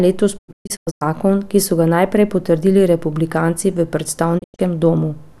letos podpisal zakon, ki so ga najprej potrdili republikanci v predstavniškem domu.